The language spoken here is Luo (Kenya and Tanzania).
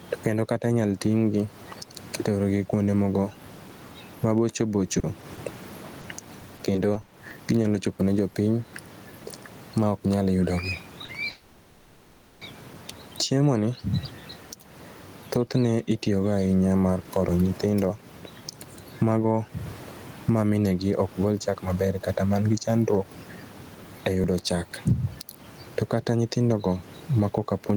Kendo kata inyalo ting'gi kiterogi kuonde moko mabocho bocho. Kendo ginyalo chopo ne jopiny ma oknyal yudogi. Chiemoni thothne itiyogo ahinya mar koro nyithindo, mago ma mine gi okgol chak maber, kata manigi chandruok e yudo chak. To kata nyithindo go ma koka